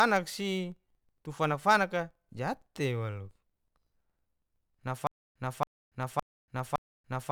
Nafanak si tu fanak fanaka jattei walu nafas